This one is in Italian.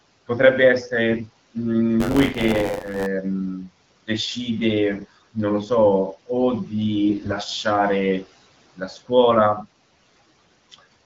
potrebbe essere mh, lui che ehm, decide, non lo so, o di lasciare la scuola